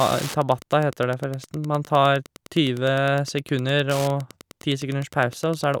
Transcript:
ha en Tabata heter det, forresten, man tar tjue sekunder og ti sekunders pause, og så er